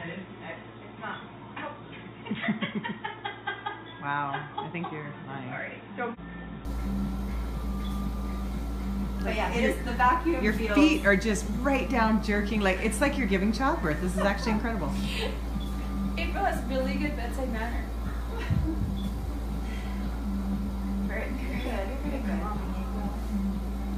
it is. It's not. wow. I think you're lying. Sorry. Don't. But yeah, it is the vacuum. Your feels... feet are just right down jerking. Like it's like you're giving childbirth. This is actually incredible. April has really good bedside manner. very, very good. Very